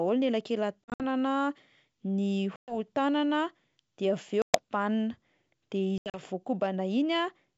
ny elankelan-tanana, ny hohon-tanana de avy kobanina, de izy avy voakobana iny a